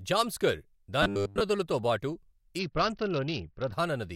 జాంస్కర్, దాని ఉపనదులుతో బాటు ఈ ప్రాంతంలోని ప్రధాన నది.